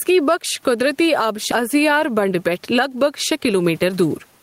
بخٕش قۄدرتی آبشار ازہیار بنٛڈٕ پٮ۪ٹھٕ لَگ بَگ شےٚ کلوٗمیٹر دوٗر۔